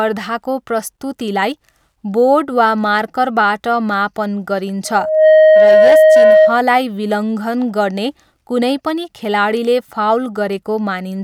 प्रस्तुतीलाई board वा मार्करबाट मापन गरिन्छ, र यस चिह्नलाई विलङ्घन गर्ने कुनै पनि खेलाडीले फाउल गरेको मानिन्छ।